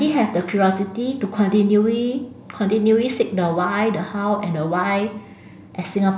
he have the curiosity to continually continually seek the why the how and the why as Singapore